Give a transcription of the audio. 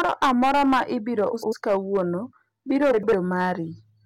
amora ma ibiro us kawuono biro bedo mari